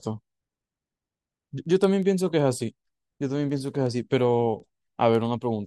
Yo yo también pienso que es así. Yo también pienso que es así, pero a ver, una pregunta.